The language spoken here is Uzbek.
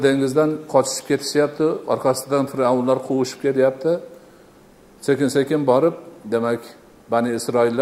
dengizdan qochishib ketishyapti orqasidan fir'avnlar quvishib kelyapti sekin sekin borib demak bani isroillar